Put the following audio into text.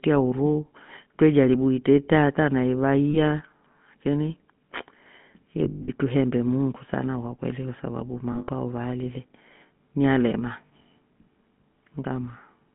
uruu twre ijaribu itreta hata na ivaiya lakini ye bidi truhembe muungu sana kwakweli kwa sababu mambo ah uvaali le nalema ngamaa.